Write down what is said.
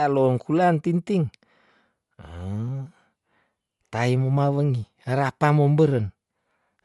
lo ong kula tinting, heh tai mewa wengi rata memberen